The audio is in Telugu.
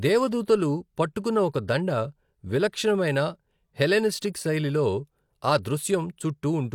దేవదూతలు పట్టుకున్న ఒక దండ విలక్షణమైన హెలెనిస్టిక్ శైలిలో ఆ దృశ్యం చుట్టూ